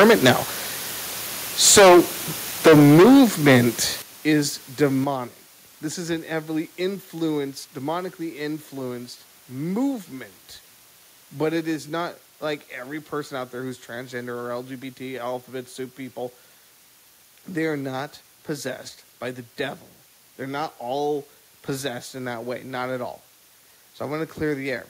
it? No. So the movement is demonic. This is an heavily influenced, demonically influenced movement, but it is not like every person out there who's transgender or LGBT, alphabet soup people, they're not possessed by the devil. They're not all possessed in that way. Not at all. So I'm going to clear the air.